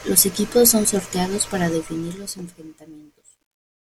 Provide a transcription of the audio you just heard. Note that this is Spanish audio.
los equipos son sorteados para definir los enfrentamientos.